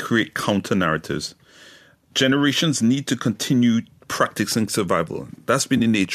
create counter narratives. Generations need to continue practicing survival. That's been the nature